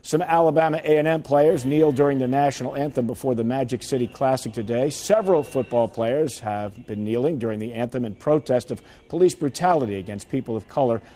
Some Alabama A&M players kneel during the national anthem before the Magic City Classic today. Several football players have been kneeling during the anthem in protest of police brutality against people of color